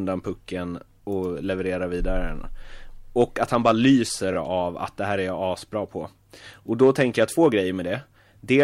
undan pucken och levererar vidare den. Och att han bara lyser av att det här är jag asbra på. Och då tänker jag två grejer med det. Dels